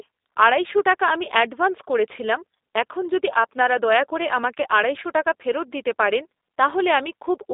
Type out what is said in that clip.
আড়াইশো টাকা আমি অ্যাডভান্স করেছিলাম, এখন যদি আপনারা দয়া করে আমাকে আড়াইশো টাকা ফেরত দিতে পারেন, তাহলে আমি খুব